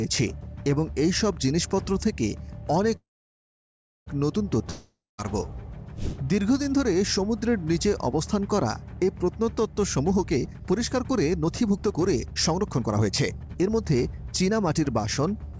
পেয়েছি এবং এই সব জিনিসপত্র থেকে অনেক নতুন তথ্য পারব দীর্ঘদিন ধরে সমুদ্রের নিচে অবস্থান করা এই প্রত্নতত্ত্বসমূহকে পরিষ্কার করে নথিভুক্ত করে সংরক্ষণ করা হয়েছে এর মধ্যে চীনা মাটির বাসন